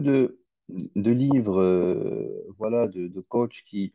de, de livres, euh, voilà, de, de coachs qui